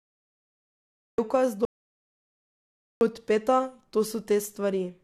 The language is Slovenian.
popevka z odpeta, to so te stvari.